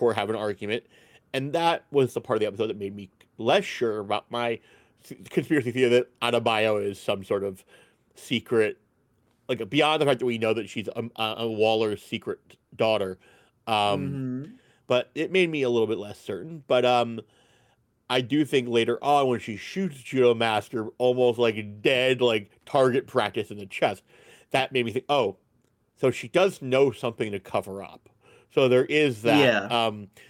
have an argument and that was the part of the episode that made me less sure about my conspiracy theory that Adebayo is some sort of secret, like beyond the fact that we know that she's a, a Waller's secret daughter. Um, mm-hmm. But it made me a little bit less certain. But um, I do think later on when she shoots Judo Master almost like dead, like target practice in the chest, that made me think, oh, so she does know something to cover up. So there is that. Yeah. Um,